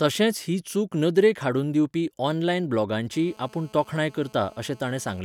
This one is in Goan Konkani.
तशेंच ही चूक नदरेक हाडून दिवपी ऑनलायन ब्लॉगांचीय आपूण तोखणाय करता अशें ताणें सांगलें.